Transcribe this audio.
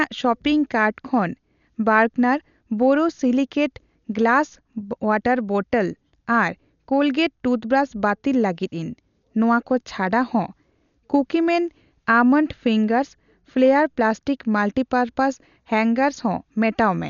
Shopping cart ᱠᱷᱚᱱ ᱵᱟᱨᱜᱱᱟᱨ borosilicate glass water bottle ᱟᱨ ᱠᱳᱞᱜᱮᱴ ᱴᱩᱛᱷᱵᱨᱟᱥ ᱵᱟᱹᱛᱤᱞ ᱞᱟᱹᱜᱤᱫᱤᱧ ᱾ ᱱᱚᱣᱟ ᱠᱚ ᱪᱷᱟᱰᱟᱦᱚᱸ, ᱠᱩᱠᱤᱢᱮᱱ ᱵᱟᱫᱟᱢ ᱠᱟᱴᱩᱵ, ᱯᱷᱞᱮᱭᱟᱨ ᱯᱞᱟᱥᱴᱤᱠᱥ ᱢᱟᱞᱴᱤᱯᱟᱨᱯᱚᱥ ᱦᱟᱝᱜᱟᱨ ᱦᱚᱸ ᱢᱮᱴᱟᱣ ᱢᱮ